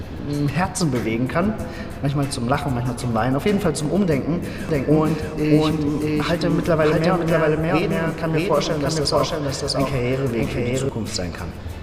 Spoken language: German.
hm, Herzen bewegen kann. Manchmal zum Lachen, manchmal zum Weinen, auf jeden Fall zum Umdenken. Und ich hm, halte mittlerweile mehr und mehr Reden und kann mir vorstellen, dass das auch ein Karriereweg für die Zukunft sein kann.